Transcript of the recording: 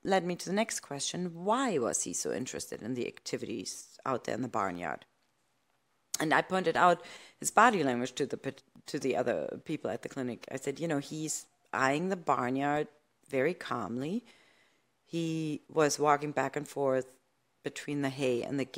led me to the next question why was he so interested in the activities out there in the barnyard? And I pointed out his body language to the to the other people at the clinic. I said, you know, he's eyeing the barnyard very calmly. He was walking back and forth between the hay and the